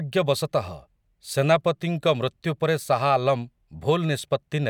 ଦୁର୍ଭାଗ୍ୟବଶତଃ, ସେନାପତିଙ୍କ ମୃତ୍ୟୁ ପରେ ଶାହ୍ ଆଲମ୍ ଭୁଲ ନିଷ୍ପତ୍ତି